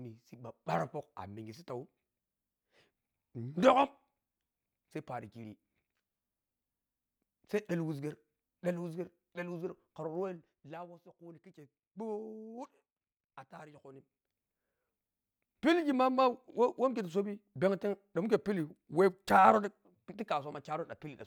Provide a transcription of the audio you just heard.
bomi siƀƀa bharojok a mengi sittaun dhoghom sai parikhiri sai dhali wisgar dhali wisgar dhali wisgar khari wari wah lah wohso khuni khikhe ghuuu-dhe a tarig khuni pelgi ma-ma wah wah mikhe ti sobi bhenthent dhahmikhe sobi wah kyarow ti ksuwa m kyaroa dhank mikhe peli dhank